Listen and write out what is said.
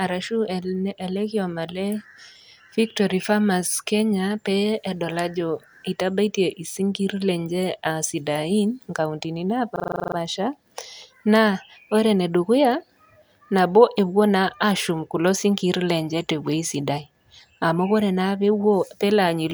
arashu ele kioma le Victory Farmers Kenya pee edol ajo eitabaitie isinkir lenye a sidain inkauntini napaasha, naa ore enedukuya naa nabo naa ewuo ashum kulo sinkir lenye tewei sidai, amu ore naa pelo anyilu